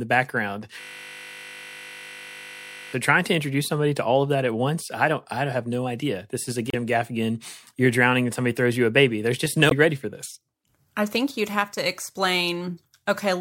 the background. So trying to introduce somebody to all of that at once, I don't, I have no idea. This is a again, Jim Gaffigan, you're drowning and somebody throws you a baby. There's just no ready for this. I think you'd have to explain okay,